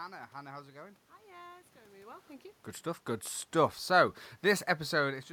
Hannah. Hannah, how's it going? Hi, yeah, it's going really well, thank you. Good stuff, good stuff. So, this episode is